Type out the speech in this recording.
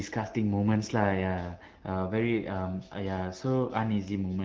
disgusting moments lah ya err very um uh ya so uneasy moments